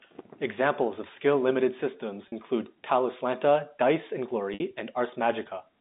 Examples of skill-limited systems include Talislanta, Dice and Glory and Ars Magica.